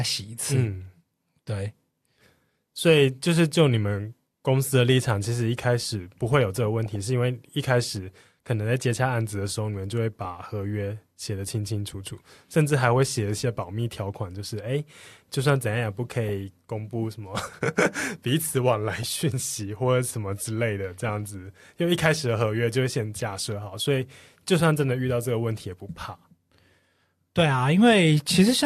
洗一次，嗯，对，所以就是就你们公司的立场，其实一开始不会有这个问题，是因为一开始可能在接洽案子的时候，你们就会把合约。写的清清楚楚，甚至还会写一些保密条款，就是哎，就算怎样也不可以公布什么 彼此往来讯息或者什么之类的，这样子。因为一开始的合约就会先假设好，所以就算真的遇到这个问题也不怕。对啊，因为其实